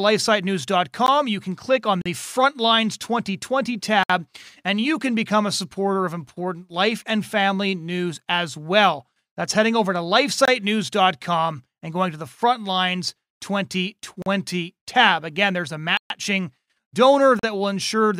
lifesitenews.com, you can click on the Frontlines 2020 tab and you can become a supporter of important life and family news as well. That's heading over to lifesitenews.com and going to the Frontlines 2020 tab. Again, there's a matching donor that will ensure